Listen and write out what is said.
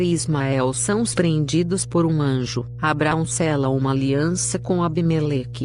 e Ismael são surpreendidos por um anjo. Abraão sela uma aliança com Abimeleque.